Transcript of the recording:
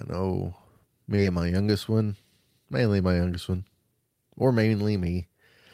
I know me and my youngest one mainly my youngest one, or mainly me,